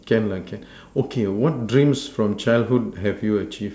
can lah can okay what dreams from childhood have you achieved